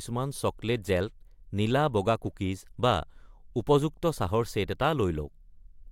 কিছুমান chocolate gelt, নীলা-বগা cookies, বা উপযুক্ত চাহৰ চেট এটা লৈ লওঁক।